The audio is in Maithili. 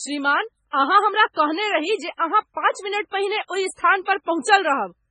श्रीमान, अहाँ हमरा कहने रही जे अहाँ पाँच मिनट पहिने ओहि स्थान पर पहुँचल रहब।